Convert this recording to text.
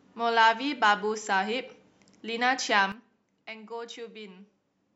Moulavi Babu Sahib Lina Chiam and Goh Qiu Bin